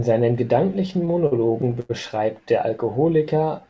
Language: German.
seinen gedanklichen Monologen beschreibt der Alkoholiker